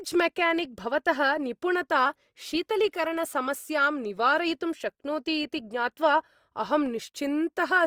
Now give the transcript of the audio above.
mechanic, भवतः निपुणता शीतलीकरणसमस्यां निवारयितुं शक्नोति इति ज्ञात्वा अहम् निश्चिन्तः